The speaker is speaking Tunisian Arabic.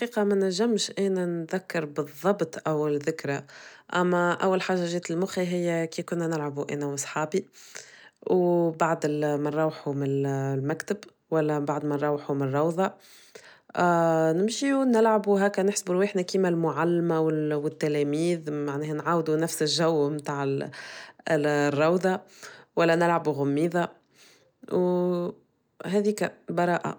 ما نجمش انا نذكر بالضبط اول ذكرى اما اول حاجة جيت لمخي هي كي كنا نلعبوا انا واصحابي وبعد ما نروحوا من المكتب ولا بعد ما نروحوا من الروضة نمشي ونلعبوا هكا نحسب روحنا كيما المعلمة والتلاميذ معناها نعاودو نفس الجو متاع الروضة ولا نلعبوا غميذة وهاذيكا براءة.